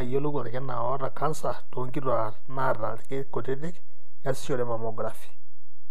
ayiolou olkina ota canser tonkituak naata ilkin kutiti, iasishore mammography.